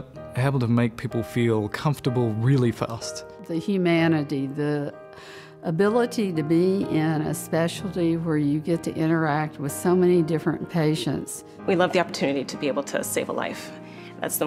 how to make people feel comfortable really fast. The humanity, the ability to be in a specialty where you get to interact with so many different patients. We love the opportunity to be able to save a life. That's the